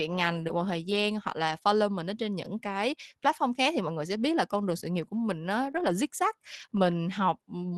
chuyện ngành được một thời gian hoặc là follow mình ở trên những cái platform khác thì mọi người sẽ biết là con đường sự nghiệp của mình nó rất là zigzag mình học một